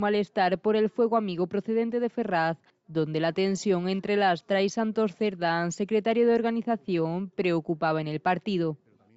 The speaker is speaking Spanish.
malestar por el fuego amigo procedente de Ferraz, donde la tensión entre Lastra y Santos Cerdán, secretario de organización, preocupaba en el partido.